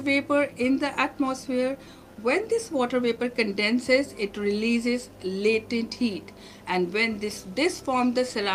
vapor in the atmosphere. When this water vapor condenses, it releases latent heat. And when this, this forms the